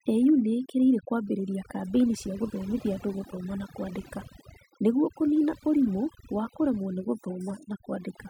AU nĩ ĩkĩrĩire kwambĩrĩria kambĩini cia gũthomithia andũ gũthoma na kwandĩka nĩguo kũniina ũrimũ wa kũremwo nĩ gũthoma na kwandĩka.